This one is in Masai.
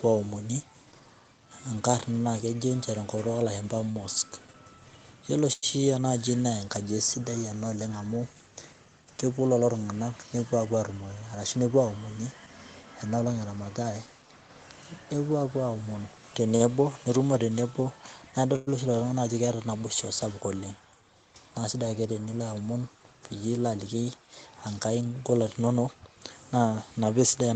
aomonie naa kejo tenkutuk oo lashumba mosque eyiolo oshi enaaji naa enkaji sidai oleng amu kepuo kulo tung'ana nepuo aomon enkolog ee aramadhan nepuo aomon tenebo nepuo atumo naa edol oshi lelo tung'ana Ajo keeta naboisho sapuk oleng naa sidai ake tenilo aomon pee elo aliki enkai nkolati enonok naa pee sidai